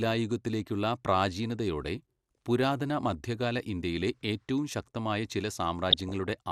ശിലായുഗത്തിലേക്കുള്ള പ്രാചീനതയോടെ, പുരാതന മധ്യകാല ഇന്ത്യയിലെ ഏറ്റവും ശക്തമായ ചില സാമ്രാജ്യങ്ങളുടെ